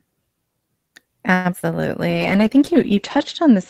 Absolutely. And I think you you touched on this